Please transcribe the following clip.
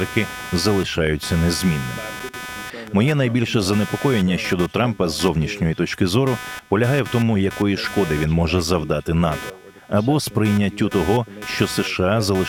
залишаються незмінними. Моє найбільше занепокоєння щодо Трампа з зовнішньої точки зору полягає в тому, якої шкоди він може завдати НАТО або сприйняттю того, що США